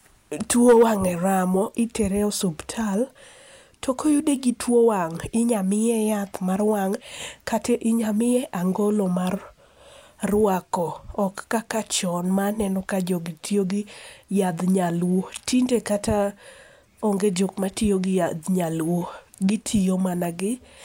tuwo, wang'e ramo, itere osuptal, to koyude gi tuwo wang' inya miye yath mar wang' kata inya miye angolo mar rwako, ok kaka chon ma aneno ka jogi tiyo gi yadh nyaluo, tinde kata onge jok matiyo gi yadh nyaluo. Gitiyo mana gi